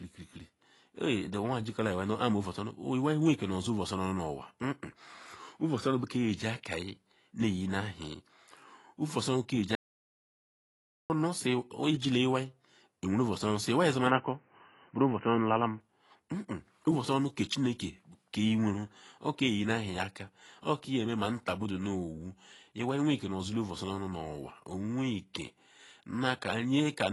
kiri aeyi nu anwa jikelele iwai kpa ovu oso nu onu iwai jikelehe osu ovu oso nu onu onwa hehen ohu osu nu onu buke iyeji akagi ne yinaewhi ovu oso nu onu be ke iyeji obunu se nu ijile iwai weru ovuoso nu onu se iwai zimanako okuru ovu oso nu onu lalam hehen ovu oso nu onu ke chineke buke chineke buke iweru onke yeyiewhi aka yobu ke yeme me ka badu nowu iwai weike nu osule ovu osonu onu nu onwa oweike naka nyeka nu